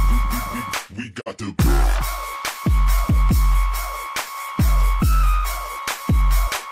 we got the